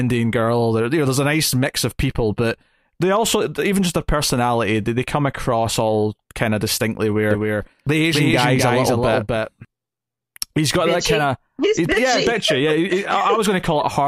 Indian girl. There, you know, there's a nice mix of people, but they also even just their personality, they, they come across all kind of distinctly. Where the Asian guy's a little bit He's got bitchy. that kind of yeah, bitchy. Yeah, I, I was going to call it